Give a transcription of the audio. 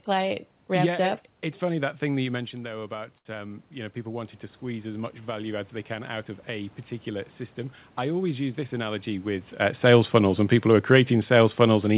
client? ramped yeah, up. It's funny that thing that you mentioned though about um, you know people wanting to squeeze as much value as they can out of a particular system. I always use this analogy with uh, sales funnels and people who are creating sales funnels and